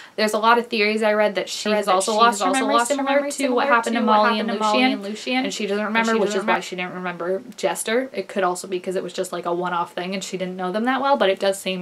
There's a lot of theories I read that she has also lost her memory, similar to what happened to Molly and Lucien. And she doesn't remember, which is why she didn't remember Jester. It could also be because it was just like a one off thing and she didn't know them that well, but it does seem